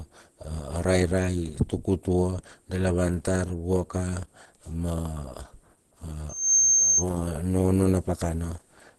a rairai tuk utua dala van tar vuaka ma ava a a nono na pakana